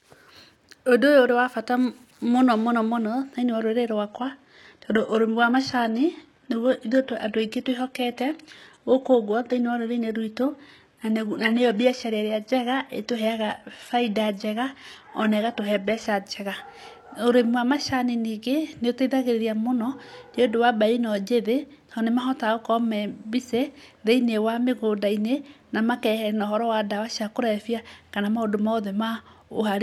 Ũndũ ũyũ ũrĩ wa bata mũno mũno mũno thĩinĩ wa rũrĩrĩ rwakwa tondũ ũrĩmi wa macani nĩguo ithuĩ andũ aingĩ twĩhokete gũkũ ũguo thĩinĩ wa rũrĩrĩ rwitũ na nĩyo biacara ĩrĩa njega ĩtũheaga baita njega ona ĩgatũhe mbeca njega. Na ũrĩmi wa macani ningĩ nĩ ũteithagĩrĩria mũno nĩ ũndũ wa mbeũ ĩno njĩthĩ tondũ nĩ mahotaga gũkorwo me busy thĩinĩ wa mĩgũnda-inĩ na makeyeheria na ũhoro wa ndawa cia kũrebia kana maũndũ mothe ma uhalifu